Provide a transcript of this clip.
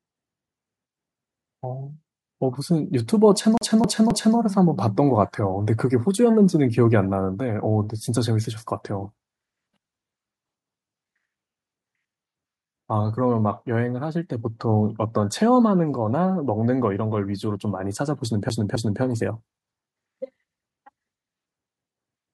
어, 어, 무슨 유튜버 채널에서 한번 봤던 것 같아요. 근데 그게 호주였는지는 기억이 안 나는데, 어, 근데 진짜 재밌으셨을 것 같아요. 아, 그러면 막 여행을 하실 때 보통 어떤 체험하는 거나 먹는 거 이런 걸 위주로 좀 많이 찾아보시는 편이세요?